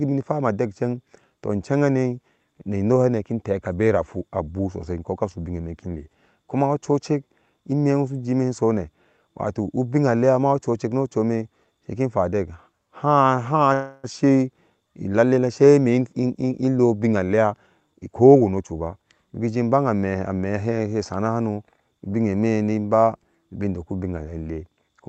guni hwa me adɛk ceng tɔɔ in ceng hane ni noi hane me kim teka bevafu abun sosai ŋkɔ kasu bine me kin lee kuma ocuocek ime ŋwo su ji me sone wato ubinalea ocuocek no ocui me siki hwa adɛk ha hsae ilalle seime in in lea ubinalea ko wani ocu ba biki baŋa ame amehe he sana ha nɔbinne me ni mba bi bin dok ubinalea in le